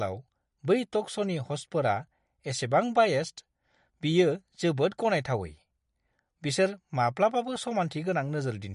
बै टक श'नि ह'स्टफोरा इसेबां बायेस्ड, बेयो जोबोद गनायथावै। बिसोर माब्लाबाबो समान्थि गोनां नोजोर